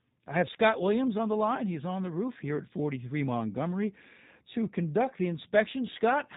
I have Scott Williams on the line. He's on the roof here at 43 Montgomery to conduct the inspection. Scott,